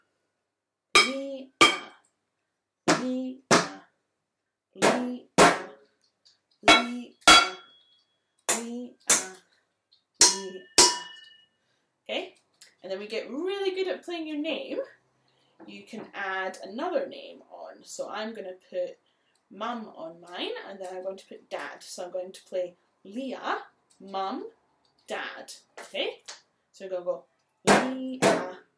Leah, Leah, Leah, Leah, Leah, Leah. Okay, and then we get really good at playing your name. You can add another name so I'm going to put mum on mine and then I'm going to put dad. So I'm going to play Leah, mum, dad. Okay? So we're going to go Leah,